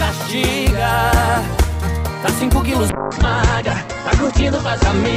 castiga Tá cinco quilos mais magra Tá curtindo com as